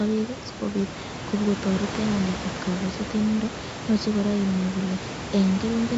sokek ii sikobit kobako toret eng ngalekab kabuset yoche inai koraa kole imache